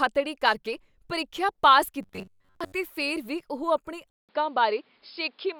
ਧੋਖਾਧੜੀ ਕਰਕੇ ਪ੍ਰੀਖਿਆ ਪਾਸ ਕੀਤੀ ਅਤੇ ਫਿਰ ਵੀ ਉਹ ਆਪਣੇ ਅੰਕਾਂ ਬਾਰੇ ਸ਼ੇਖੀ